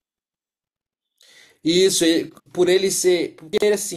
E Isso, ele- por ele ser, porque assim,